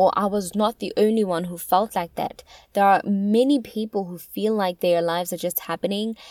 or I was not the only one who felt like that. There are many people who feel like their lives are just happening